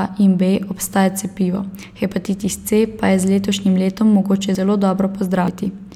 A in B obstaja cepivo, hepatitis C pa je z letošnjim letom mogoče zelo dobro pozdraviti.